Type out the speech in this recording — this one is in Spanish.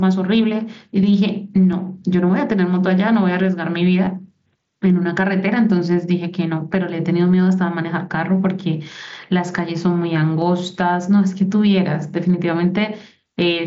más horrible. Y dije, no, yo no voy a tener moto allá, no voy a arriesgar mi vida en una carretera. Entonces dije que no, pero le he tenido miedo hasta a manejar carro porque las calles son muy angostas. No, es que tuvieras, definitivamente. eh,